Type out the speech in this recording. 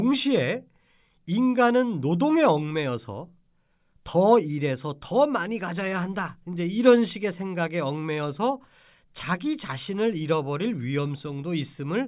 동시에 인간은 노동에 얽매여서 더 일해서 더 많이 가져야 한다. 이제 이런 식의 생각에 얽매여서 자기 자신을 잃어버릴 위험성도 있음을